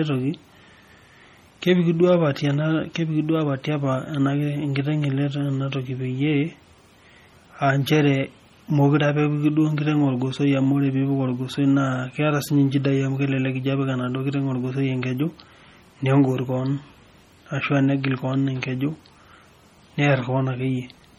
toki peyie mukure ake epiki olgosoi amu keeta inchidai amu kegor koon ashu egil kaan engeju